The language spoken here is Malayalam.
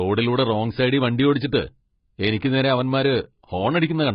റോഡിലൂടെ റോങ് സൈഡീ വണ്ടിയോടിച്ചിട്ട്, എനിക്ക് നേരെ അവന്മാര് ഹോൺ അടിക്കുന്ന കണ്ടോ.